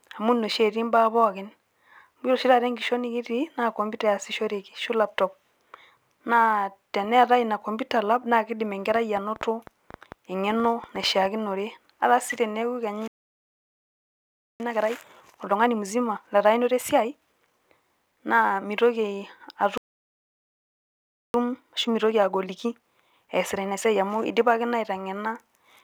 Amu ine etii mbaa pookin, amu ore oshi taata enkishon nikitii naa computer easishoreki ashu laptop naa teneetai ina computer lab naa kidim enkerai anoto eng`eno naishiakinore. Ata sii teneaku kenya ina kerai oltung`ani musima letaa enoto esiai naa mitoki atum , ashu mitoki agoliki easita ina siai amu eidipaki aiteng`ena